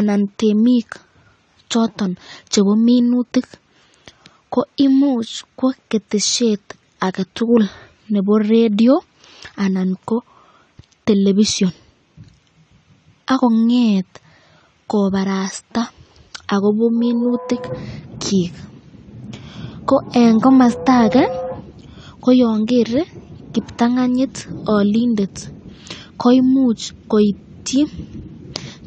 anan temiik choton chebo minutik ko imuch ko ketesheet agetul nebo redio anan ko televison ak kongeet kobarasta agobo minutik kyiik, ko en komosta age koyon kere kiptanganyit olindet koimuch koityi